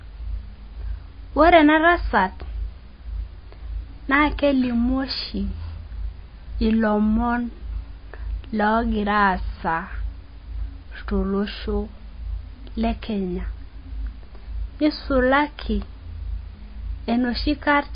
e tv ore ena tasat naa kelimu oshi ilomon loogira aasa tolosho le kenya. nisulaki enoshi kata